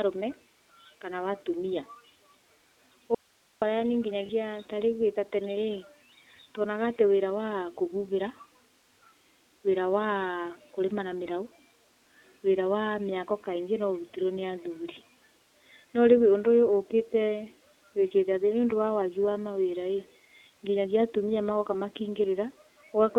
arũme kana wa atumia, ũrakora nginyagia ta rĩu ta tene rĩ tuonaga atĩ wĩra wa kũhuhĩra, wĩra wa kũrĩma na mĩraũ, wĩra wa mĩako kaingĩ no ũrutirwo nĩ athuri. No rĩu rĩ ũndũ ũyũ ũkĩte wĩkĩte atĩ nĩũndũ wa waagi wa mawĩra nginyagia atumia magĩũka makĩingĩrĩra, ũgakora